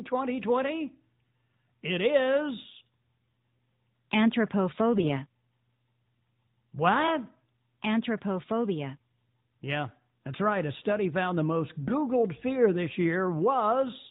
2020? It is anthropophobia. What? Anthropophobia. Yeah, that's right. A study found the most Googled fear this year was